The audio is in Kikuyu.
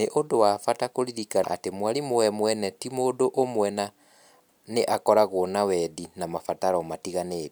ũndũ wa bata kũririkana atĩ mwarimũ we mwene ti mũndũ ũmwe na nĩ akoragwo na wendi na mabataro matiganĩte.